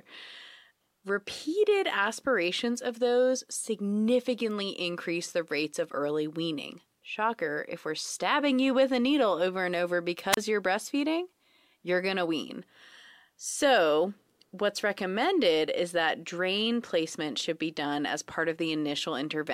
Repeated aspirations of those significantly increase the rates of early weaning. Shocker, if we're stabbing you with a needle over and over because you're breastfeeding, you're going to wean. So, what's recommended is that drain placement should be done as part of the initial